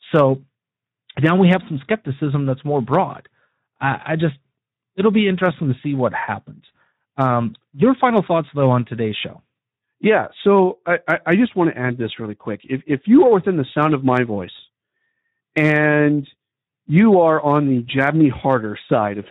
So now we have some skepticism that's more broad. I, I just it'll be interesting to see what happens. Um, your final thoughts, though, on today's show. Yeah. So I, I just want to add this really quick. If, if you are within the sound of my voice and you are on the jab me harder side of